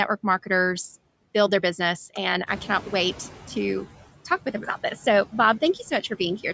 network marketers build their business. And I cannot wait to talk with him about this. So, Bob, thank you so much for being here